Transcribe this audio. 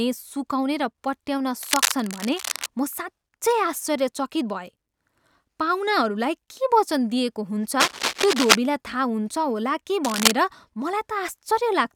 सुकाउने, र पट्ट्याउन सक्छन् भने म साँच्चै आश्चर्यचकित भएँ। पाहुनाहरूलाई के वचन दिइएको हुन्छ त्यो धोबीलाई थाहा हुन्छ होला के भनेर मलाई त आश्चर्य लाग्छ।